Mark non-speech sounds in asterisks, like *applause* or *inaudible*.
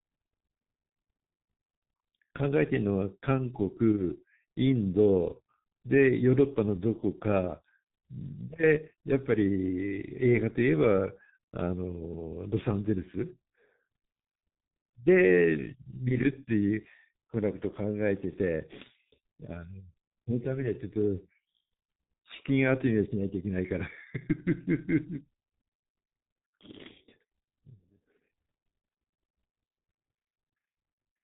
考えているのは韓国、インド、で、ヨーロッパのどこか、で、やっぱり映画といえば、あの、ロサンゼルスで見るっていうふうなことを考えてて、あの、そのためにはちょっと資金集めをしないといけないから *laughs*